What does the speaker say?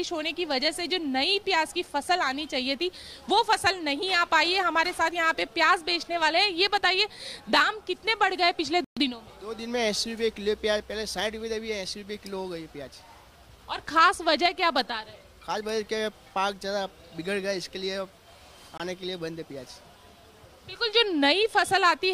होने की वजह से जो नई प्याज की फसल आनी चाहिए थी वो फसल नहीं आ पाई है हमारे साथ यहाँ पे प्याज बेचने वाले हैं ये बताइए दाम कितने बढ़ गए पिछले दिनों में दो दिन में अस्सी रुपये किलो प्याज पहले साठ रुपये अभी अस्सी रुपये किलो हो गई प्याज और ख़ास वजह क्या बता रहे हैं खास वजह क्या पाक ज़्यादा बिगड़ गया इसके लिए आने के लिए बंद है प्याज बिल्कुल जो नई फसल आती